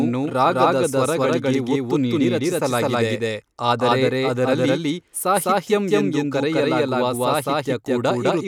ರಾಗದ ಸ್ವರಗಳಿಗೆ ಒತ್ತು ನೀಡಿ ರಚಿಸಲಾಗಿದೆ, ಆದರೆ ಅದರಲ್ಲಿ ಸಾಹಿತ್ಯಂ ಎಂದು ಕರೆಯಲಾಗುವ ಸಾಹಿತ್ಯ ಕೂಡ